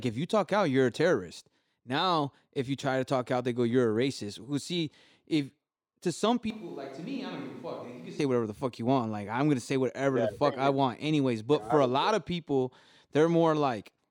if you talk out, you're a terrorist. Now, if you try to talk out, they go, you're a racist. Who well, see if to some people, like to me, I don't give a fuck. Like, you can say whatever the fuck you want. Like I'm gonna say whatever yeah, the fuck I want, anyways. But yeah, for a lot of people, they're more like,